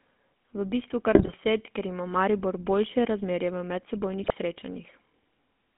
V bistvu kar deset, ker ima Maribor boljše razmerje v medsebojnih srečanjih.